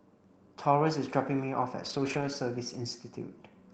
Taurus is dropping me off at Social Service Institute